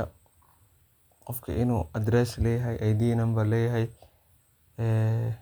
qoofku inu address leyahay Id number le yahy